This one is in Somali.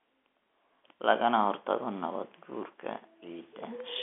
lagana hortago nabaad guurka ciidda.